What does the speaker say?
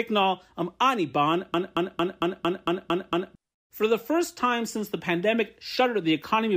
Spicknall, I'm Anirban For the first time since the pandemic shuttered the economy